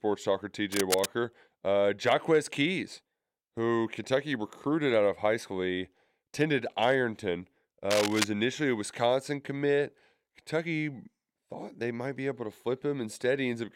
Sports Talker TJ Walker, uh, Jacquez Keys, who Kentucky recruited out of high school. He attended Ironton, uh, was initially a Wisconsin commit. Kentucky thought they might be able to flip him. Instead, he ends up